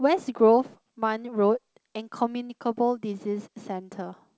West Grove Marne Road and Communicable Disease Centre